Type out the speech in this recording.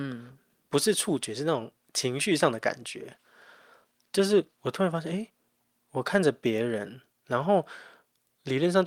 嗯，不是触觉，是那种情绪上的感觉。就是我突然发现，哎，我看着别人，然后理论上